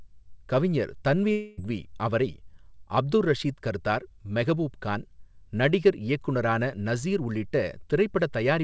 கவிஞர் தன்வீர் நக்வி அவரை அப்துர் ரஷீத் கர்தார், மெகபூப் கான், நடிகர் இயக்குனரான நசீர் உள்ளிட்ட திரைப்படத்